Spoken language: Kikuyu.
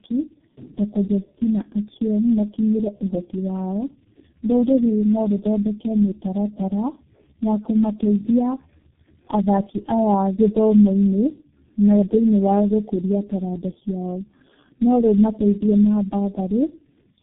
ta Conjestina Achieng makinyĩre ũhoti wao, rũrĩrĩ no rũthondeke mĩtaratara ya kũmateithia athaki aya gĩthomo-inĩ na thĩiniĩ wa gũkũria taranda ciao, no rũmateithie na mbatharĩ